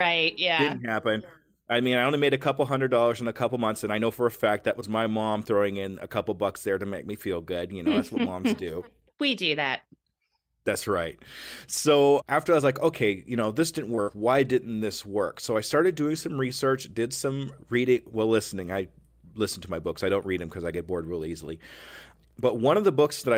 right. Yeah. Didn't happen. I mean, I only made a couple hundred dollars in a couple months, and I know for a fact that was my mom throwing in a couple bucks there to make me feel good. You know, that's what moms do. We do that. That's right. So after I was like, okay, you know, this didn't work. Why didn't this work? So I started doing some research, did some reading while listening. I listen to my books. I don't read them because I get bored real easily. But one of the books that I